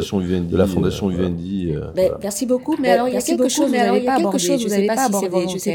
la Fondation Vivendi. Euh, voilà. Ben, merci beaucoup. Mais alors, il y a quelque chose que vous n'avez pas abordé. Je ne sais